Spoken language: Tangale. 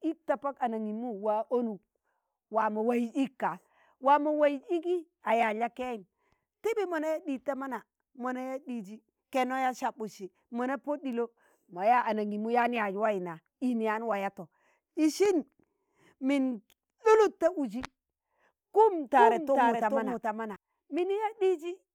ik ta pak anangimu waa onuk wa mo waiz ig ka waamo waiz igi a yaaz la'kẹyẹm, tibi mọ na yaa ɗiji ta mana mana yaa ɗiji, kẹno yaa sabụdsi, mọna pod ɗilo ma yaa anang̣imu yaan yaaz wai na inyaan wayatọ. Isin min lulud ta wuji kum tạre tụgmụ ta mana, mini yaa ɗiji